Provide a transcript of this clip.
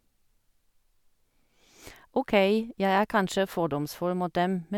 Åkei, jeg er kanskje fordomsfull mot dem,